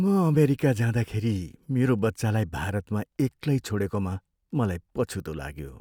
म अमेरिका जाँदाखेरि मेरो बच्चालाई भारतमा एक्लै छोडेकोमा मलाई पछुतो लाग्यो।